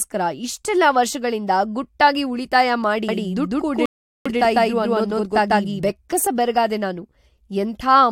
ಇಷ್ಟೆಲ್ಲ ವರ್ಷ್‌ಗಳಿಂದ ಗುಟ್ಟಾಗಿ ಉಳಿತಾಯ ಮಾಡಿ ದುಡ್ಡ್‌ ಕೂಡಿಡ್ತಾ ಇದ್ರು ಅನ್ನೋದ್‌ ಗೊತ್ತಾಗಿ ಬೆಕ್ಕಸ ಬೆರಗಾದೆ ನಾನು. ಎಂಥ